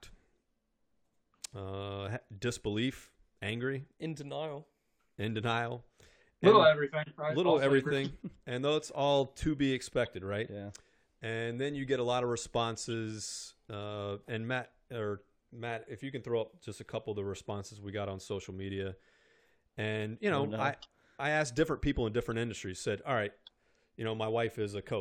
uh, disbelief, angry, in denial, in denial, little and everything, right? little all everything, and that's all to be expected, right? Yeah. And then you get a lot of responses. Uh, and Matt or Matt, if you can throw up just a couple of the responses we got on social media, and you know, oh, no. I I asked different people in different industries. Said, all right, you know, my wife is a coach,